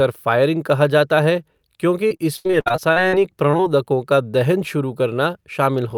firing कहा जाता है क्योंकि इसमें रासायनिक प्रणोदकों का दहन शुरू करना शामिल